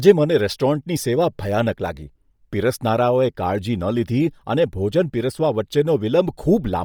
આજે મને રેસ્ટોરન્ટની સેવા ભયાનક લાગી. પીરસનારાઓએ કાળજી ન લીધી અને ભોજન પીરસવા વચ્ચેનો વિલંબ ખૂબ